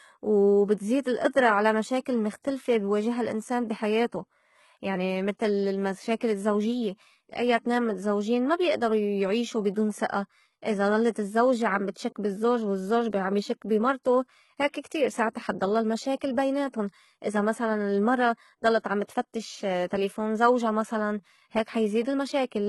و بتزيد القدرة على مشاكل مختلفة بي واجها الإنسان بي حياته يعني متل المشاكل الزوجيّة أيّا تنين متزوجين ما بيئدرو يعيشوا بي دون ثقة إذا ضلّت الزّوجة عم بتشك بالزّوج والزّوج عم بي شك بي مرتو هيك كتير ساعتا حضلّا المشاكل بيناتُن إذا مسلاً المرا ضلّت عم تفتّش تلفون زوجا مسلاً هيك حا يزيد المشاكل